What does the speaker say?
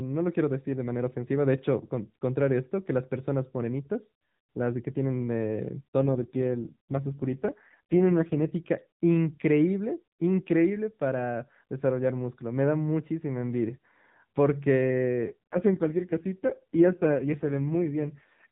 no lo quiero decir de manera ofensiva, de hecho, con- contrario a esto, que las personas morenitas, las de que tienen eh, tono de piel más oscurita, tienen una genética increíble, increíble para desarrollar músculo. Me da muchísima envidia porque hacen cualquier cosita y hasta ya se ve muy bien.